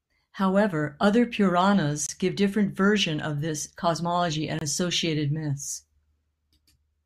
However, other Puranas give different version of this cosmology and associated myths.